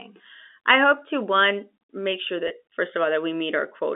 I hope to, one, make sure that first of all that we meet our quota